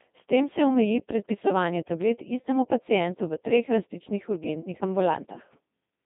S tem se omeji predpisovanje tablet istemu pacientu v treh različnih urgentnih ambulantah.